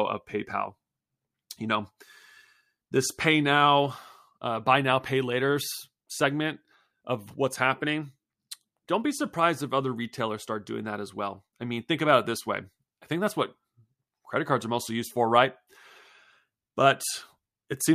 of PayPal. You know, this pay now, uh, buy now, pay later segment of what's happening. Don't be surprised if other retailers start doing that as well. I mean, think about it this way. I think that's what credit cards are mostly used for, right? But it seems